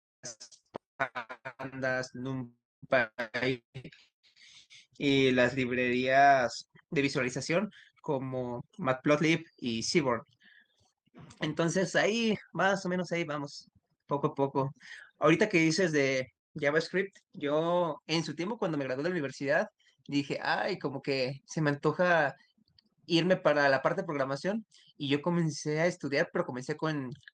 Pandas, NumPy y las librerías de visualización como Matplotlib y Seaborn. Entonces ahí, más o menos ahí vamos, poco a poco. Ahorita que dices de JavaScript, yo en su tiempo cuando me gradué de la universidad dije, ay, como que se me antoja irme para la parte de programación y yo comencé a estudiar, pero comencé con,